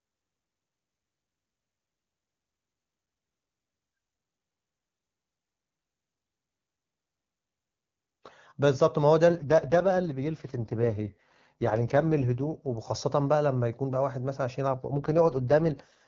بالظبط ما هو ده ده ده بقى اللي بيلفت انتباهي يعني كمل هدوء وخاصة بقى لما يكون بقى واحد مثلا عشان يلعب ممكن يقعد قدام ال...